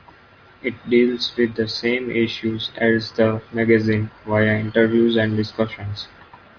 It deals with the same issues as the magazine, via interviews and discussions.